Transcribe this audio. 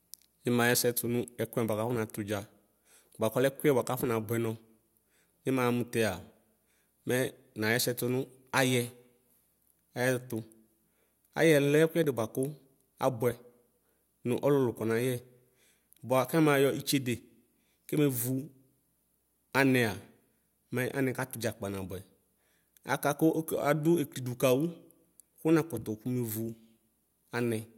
Nimaxɛsɛ fʋnʋ ɛkʋ wani bʋakʋ afɔ natudza bʋakʋ ɔlɛ ɛkʋɛ bʋakʋ afɔ nabʋɛ nɔ nimaxa mʋ tɛa mɛ naxɛsɛ tʋnʋ ayɛ ayɛtʋ ayɛlɛ ɛkʋyɛdi bʋakʋ abʋɛ nʋ ɔlʋlʋ kɔnayɛ bʋa kemayɔ itsede kemevʋ anɛa mɛ anɛ katɛ ʋdza kpa nabʋɛ akakʋ ɔk adʋ eklidʋ kawʋ kʋnalʋtʋ kʋmevʋ anɛ